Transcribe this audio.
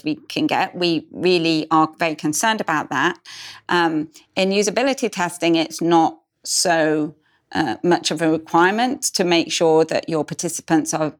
we can get we really are very concerned about that um, in usability testing it's not so uh, much of a requirement to make sure that your participants are